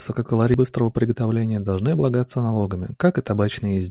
высококалорийные быстрого приготовления должны облагаться налогами, как и табачные